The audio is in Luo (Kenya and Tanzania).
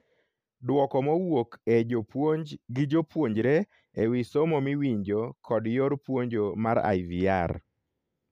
Duoko mowuok e jopuonj gi jopuonjre e wi somo miwinjo kod yor puonjo mar IVR